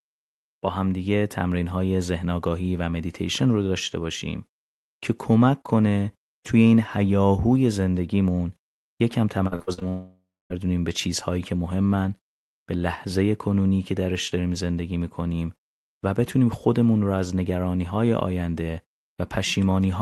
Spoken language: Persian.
با همدیگه تمرین های آگاهی و مدیتیشن رو داشته باشیم که کمک کنه توی این حیاهوی زندگیمون یکم تمرکزمون برگردونیم به چیزهایی که مهمن به لحظه کنونی که درش داریم زندگی میکنیم و بتونیم خودمون رو از نگرانی های آینده و پشیمانی